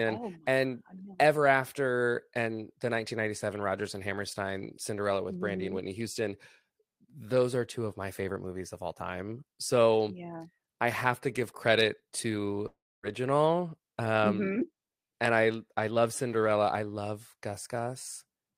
Oh and God. Ever After and the 1997 Rodgers and Hammerstein Cinderella with Brandy mm. and mm-hmm. Whitney Houston. Those are two of my favorite movies of all time. So yeah. I have to give credit to original. Um, mm-hmm. And I I love Cinderella. I love Gus Gus.